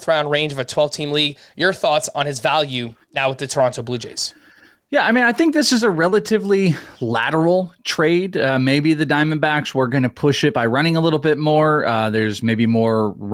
round range of a 12 team league. Your thoughts on his value now with the Toronto Blue Jays? Yeah, I mean, I think this is a relatively lateral trade. Uh, maybe the Diamondbacks were going to push it by running a little bit more. Uh, there's maybe more